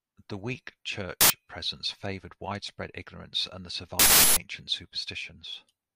The weak church presence favored widespread ignorance and the survival of ancient superstitions.